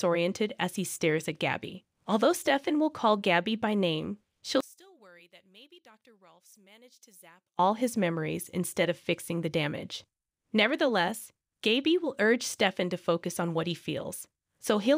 disoriented as he stares at Gabi. Although Stefan will call Gabi by name, she'll still worry that maybe Dr. Rolfs managed to zap all his memories instead of fixing the damage. Nevertheless, Gabi will urge Stefan to focus on what he feels, so he'll